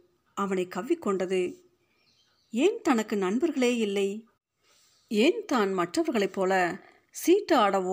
அவனை கவ்விக்கொண்டது ஏன் தனக்கு நண்பர்களே இல்லை ஏன் தான் மற்றவர்களைப் போல சீட்டு ஆடவோ